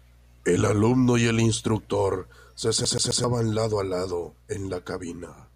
El alumno y el instructor se sentaban lado a lado en la cabina.